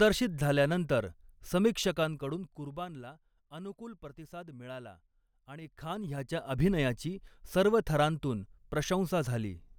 प्रदर्शित झाल्यानंतर, समीक्षकांकडून कुर्बानला अनुकूल प्रतिसाद मिळाला, आणि खान ह्याच्या अभिनयाची सर्व थरांतून प्रशंसा झाली.